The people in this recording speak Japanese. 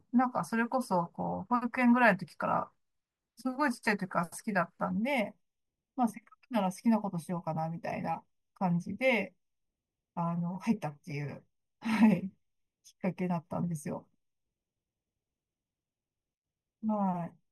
う、なんかそれこそ、こう、保育園ぐらいの時から、すごいちっちゃい時から好きだったんで、まあ、せっかくなら好きなことしようかな、みたいな感じで、あの、入ったっていう、はい、きっかけだったんですよ。は